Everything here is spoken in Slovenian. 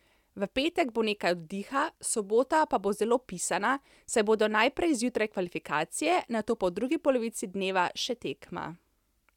V petek bo nekaj oddiha, sobota pa bo zelo pisana, saj bodo najprej zjutraj kvalifikacije, nato pa v drugi polovici dneva še tekma.